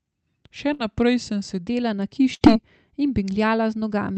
Še naprej sem sedela na kišti in bingljala z nogami.